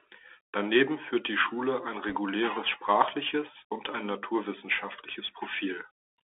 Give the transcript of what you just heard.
Daneben führt die Schule ein reguläres sprachliches und ein naturwissenschaftliches Profil.